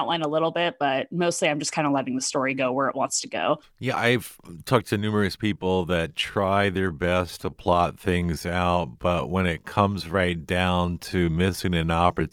outline a little bit, but mostly I'm just kind of letting the story go where it wants to go. Yeah, I've talked to numerous people that try their best to plot things out, but when it comes right down to missing an